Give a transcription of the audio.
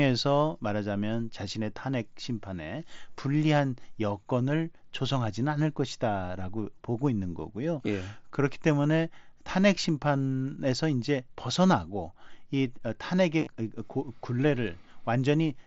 통해서 말하자면 자신의 탄핵 심판에 불리한 여건을 조성하지는 않을 것이다라고 보고 있는 거고요. 예. 그렇기 때문에 탄핵 심판에서 이제 벗어나고 이 어, 탄핵의 그, 그 굴레를 완전히